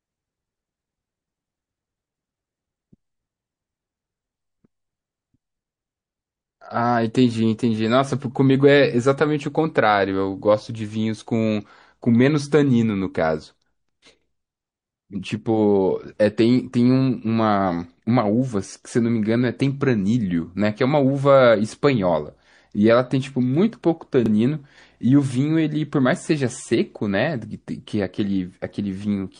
Ah, entendi, entendi. Nossa, por- comigo é exatamente o contrário. Eu gosto de vinhos com, com menos tanino, no caso. Tipo, é, tem, tem um- uma, uma uva, se se eu não me engano, é tempranilho, né? Que é uma uva espanhola. E ela tem, tipo, muito pouco tanino. E o vinho, ele, por mais que seja seco, né? Que, te- que é aquele, aquele vinho que